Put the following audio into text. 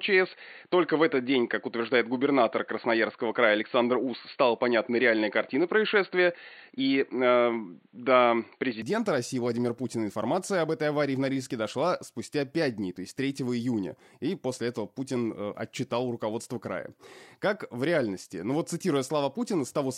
МЧС. Только в этот день, как утверждает губернатор Красноярского края Александр Ус, стала понятна реальная картина происшествия. И э, до президента России Владимира Путина информация об этой аварии в Норильске дошла спустя пять дней, то есть 3 июня. И после этого Путин э, отчитал руководство края. Как в реальности? Ну вот цитируя слова Путина с того